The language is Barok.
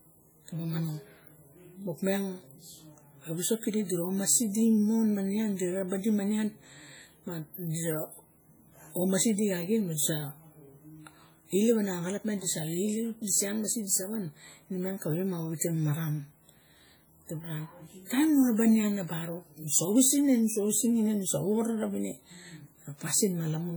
taba manong ma opmiang a wisok kide dira omisi di man ma man madira raba di ma nian a barok nu sa oxis ine musa woworo rawine pasin malamun